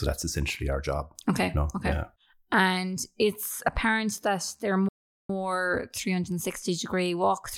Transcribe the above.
that's essentially our job. Okay. You know? Okay. Yeah. And it's apparent that there are more 360 degree walkthroughs